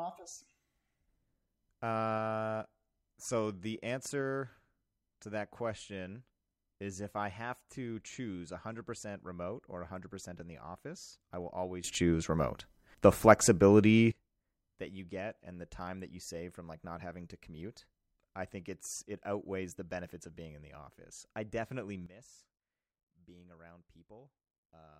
office? Uh, so the answer to that question is if I have to choose 100% remote or 100% in the office, I will always choose remote. The flexibility that you get and the time that you save from like not having to commute, I think it's it outweighs the benefits of being in the office. I definitely miss being around people uh,